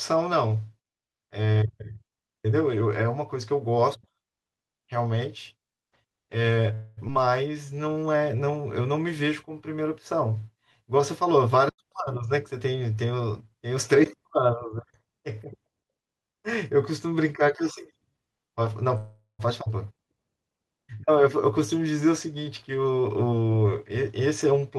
opção, não. Entendeu? Eu, é uma coisa que eu gosto, realmente, é, mas não é, não, eu não me vejo como primeira opção. Igual você falou, vários planos, né? Que você tem, tem, o- tem os três Eu costumo brincar que é o seguinte. Não, pode falar, desculpa. Não, eu, eu costumo dizer o seguinte, que o, o- e- esse é um